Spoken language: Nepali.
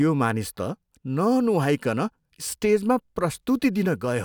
त्यो मानिस त ननुहाइकन स्टेजमा प्रस्तुति दिन गए